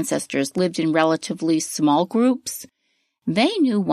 ancestors lived in relatively small groups, they knew one